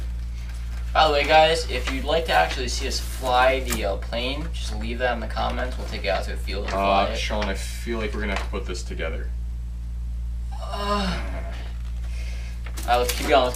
By the way, guys, if you'd like to actually see us fly the uh, plane, just leave that in the comments. We'll take it out to the field and uh, fly uh, it. Sean, I feel like we're gonna have to put this together. Uh, all right, let's keep going. Let's